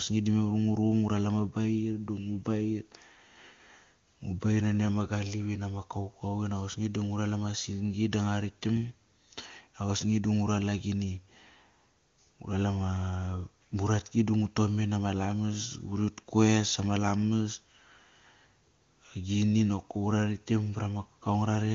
osni dime va nguruqum, ngu ral ama bair du ngu bair. Ngu bair nani ama galip inak ama kaukau inak osni da ngu ral ama sin-gi ba ngua raktom. Osni da ngu ral agini. Ngu ral anga uratki da ngu ton me lamas, urit koes ama lamas ura raktam brama kakao nga rarem,